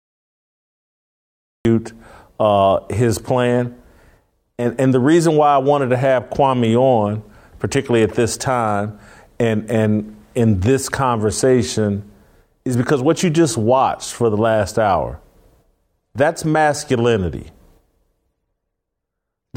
execute uh, his plan. And, and the reason why I wanted to have Kwame on, particularly at this time, and, and in this conversation is because what you just watched for the last hour that's masculinity.